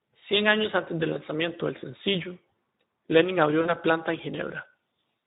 Cien años antes del lanzamiento del sencillo, Lenin abrió una planta en Ginebra.